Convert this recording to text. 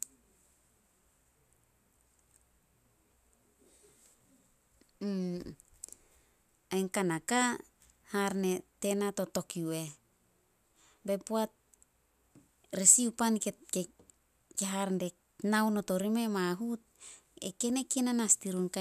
Ain kanaka, hare ne tena totok yu eh. Be poat, re sio pan ke nao not orimeh mahut, e ken e kinan as dirun